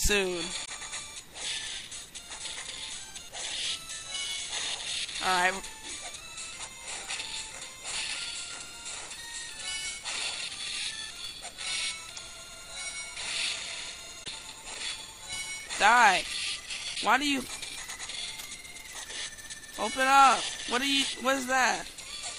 Soon. Alright. Die. Why do you... Open up. What are you... What is that?